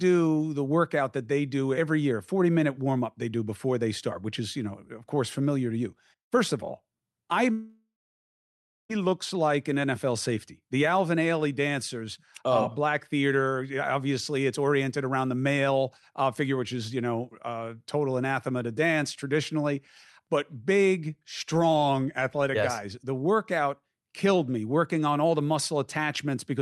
do the workout that they do every year, 40 minute warm up they do before they start, which is, you know, of course, familiar to you. First of all, I looks like an NFL safety. The Alvin Ailey dancers, uh, oh. uh, black theater. Obviously, it's oriented around the male uh, figure, which is you know uh, total anathema to dance traditionally. But big, strong, athletic yes. guys. The workout killed me working on all the muscle attachments because